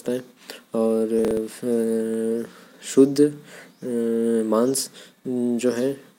हो